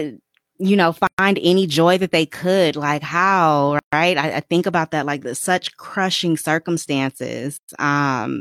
you know, find any joy that they could. Like how, right? I, I think about that, like the, such crushing circumstances um,